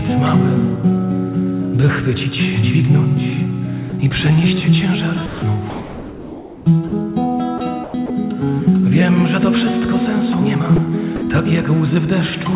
mały, by chwycić, dźwignąć i przenieść ciężar snów. Wiem, że to wszystko sensu nie ma, tak jak łzy w deszczu,